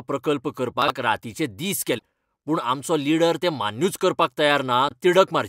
प्रकल्प करपाक रातीचे दीस केले, पूण आमचो लीडर तें मान्यूच करपाक तयार ना तिडक